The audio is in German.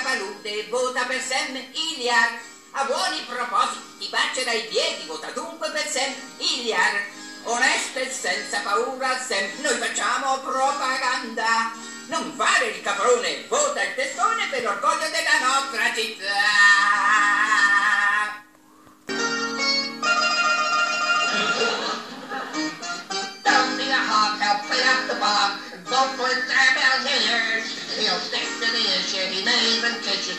palude, vota per Sam Iliar. A buoni propositi, ti bacia dai piedi, vota dunque per Sam Iliar. Onesto e senza paura, Sam, noi facciamo propaganda. Non fare il caprone, vota.